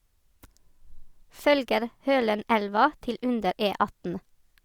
Følger Hølenelva til under E18.